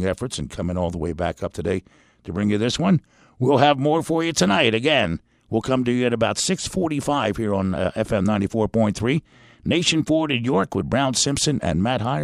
efforts and coming all the way back up today to bring you this one. We'll have more for you tonight. Again, we'll come to you at about 6:45 here on uh, FM 94.3. Nation Ford in York with Brown Simpson and Matt